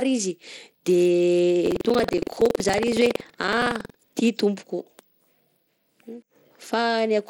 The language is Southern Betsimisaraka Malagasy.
izy de tonga de kaopy zany izy hoe a ty tompoko fa ny akoho